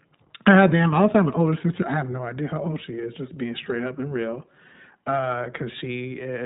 I had them. I also have an older sister. I have no idea how old she is. Just being straight up and real, because uh, she is,